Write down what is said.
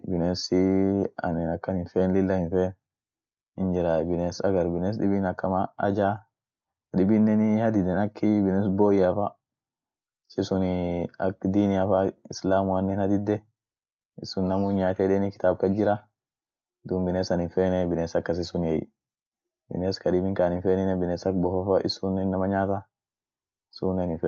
binesii anin akan hinfeen lilla hinfeen hinjiray, bines agar bines dibin akama ajaa, dibinen hadiden akii biness boyea fa ishisuni ak dinia fa islamuanen hadiide, sun namu hinyattin yedeni kitaab kasjira duum bines ann hinfeen biness akasi suniey, biness kadibi kaanin hinfeenen bines ak bofa fa isunen inama nyaaata sunen hinfedu.